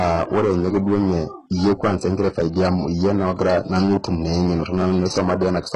ore duo nye eyie ingira aifaidika njere aa ore iyie openy nanyorie enakisuma